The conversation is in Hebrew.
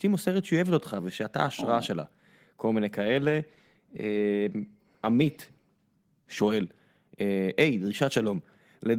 מוסרת שהיא אוהבת אותך ושאתה ההשראה שלה. כל מיני כאלה. אה, עמית שואל, אה, היי דרישת שלום, לד,